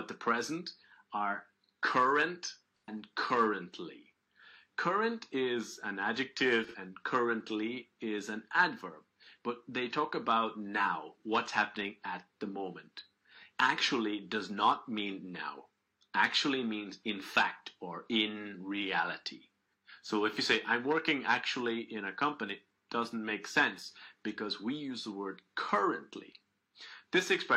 the present are current and currently. Current is an adjective and currently is an adverb, but they talk about now, what's happening at the moment. Actually does not mean now. Actually means in fact or in reality. So if you say, I'm working actually in a company, doesn't make sense because we use the word currently. This expression,